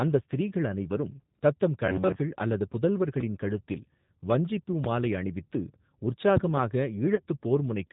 அந்த ஸ்திரீகள் அனைவரும் தத்தம் கணவர்கள் அல்லது புதல்வர்களின் கழுத்தில் வஞ்சிப் பூமாலை அணிவித்து உற்சாகமாக ஈழத்துப் போர் முனைக்கு